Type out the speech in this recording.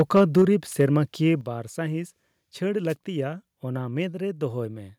ᱚᱠᱟ ᱫᱩᱨᱤᱵ ᱥᱮᱨᱢᱟᱠᱤᱭᱟᱹ ᱵᱟᱨ ᱥᱟᱭᱦᱤᱸᱥ ᱪᱷᱟᱹᱲ ᱞᱟᱠᱛᱤᱭᱟ ᱚᱱᱟ ᱢᱮᱫᱨᱮ ᱨᱮ ᱫᱚᱦᱚᱭ ᱢᱮ ᱾